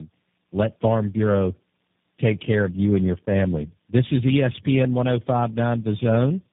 Let Farm Bureau take care of you and your family. This is ESPN 1059 The Zone.